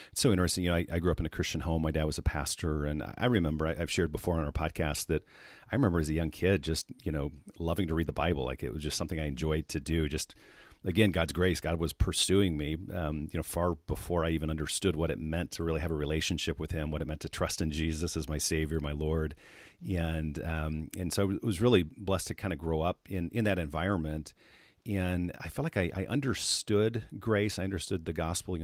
It's so interesting. You know, I, I, grew up in a Christian home. My dad was a pastor. And I remember, I, have shared before on our podcast that I remember as a young kid just, you know, loving to read the Bible. Like it was just something I enjoyed to do, just again, God's grace, God was pursuing me, um, you know, far before I even understood what it meant to really have a relationship with Him, what it meant to trust in Jesus as my Savior, my Lord, and um, and so I was really blessed to kind of grow up in in that environment. And I felt like I, I understood grace. I understood the gospel, you